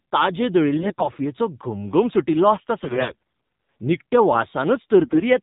ताजे दळिल्ले कॉफयेचो घमघम सुटिल्लो आसता सगळ्याक. निखट्या वासानच तरतरी येता